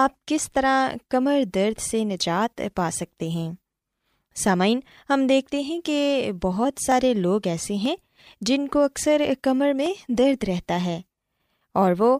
آپ کس طرح کمر درد سے نجات پا سکتے ہیں سامعین ہم دیکھتے ہیں کہ بہت سارے لوگ ایسے ہیں جن کو اکثر کمر میں درد رہتا ہے اور وہ